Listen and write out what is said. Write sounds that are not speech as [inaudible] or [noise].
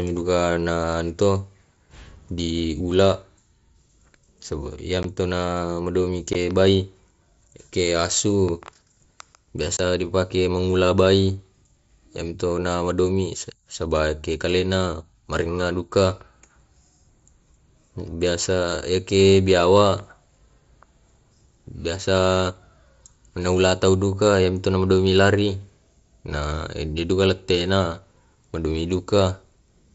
menduka na anu to diula saba yamto na madomi ke bai ke asu biasa di pake mangula bai yamito na madomi [hesitation] saba yake kalena maringan duka biasa yake biawak biasa naula tau duka yamito na madomi lari na ende duka lettena madomi duka